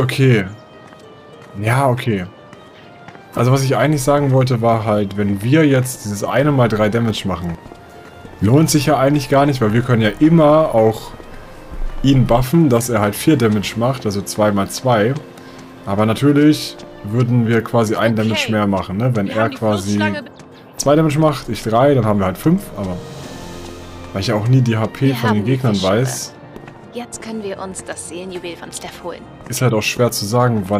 okay. Ja, okay. Also was ich eigentlich sagen wollte, war halt, wenn wir jetzt dieses eine mal 3 Damage machen, lohnt sich ja eigentlich gar nicht, weil wir können ja immer auch ihn buffen, dass er halt 4 Damage macht, also 2 mal 2. Aber natürlich würden wir quasi ein Damage mehr machen, ne? Wenn er quasi 2 Damage macht, ich 3, dann haben wir halt 5, aber weil ich ja auch nie die HP von den Gegnern weiß, Jetzt können wir uns das Seelenjuwel von Steph holen. Ist halt auch schwer zu sagen,